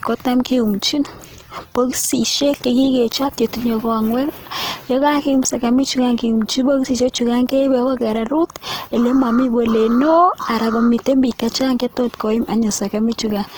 kotam keunchin bokisisiek che kikechop che tinyei kongwek, ye kakium sekemik chukan keumchi bokisisiek chukan keipe akoi kererut ole mami polet neo, ara komiten biik chechang che tot koim anyun sekemik chukan.